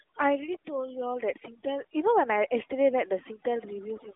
I already told you all that Singtel you know when I yesterday read the Singtel reviews at